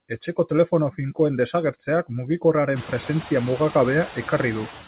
Etxeko telefono finkoen desagertzeak mugikorraren presentzia mugagabea ekarri du.